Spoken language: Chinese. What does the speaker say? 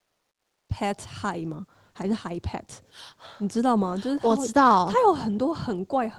Pet High 吗？还是 High Pet？你知道吗？就是我知道，它有很多很怪很